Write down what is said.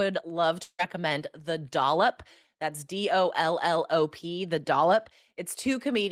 would love recommend the dollop that's D O L L O P, the dollop. It's two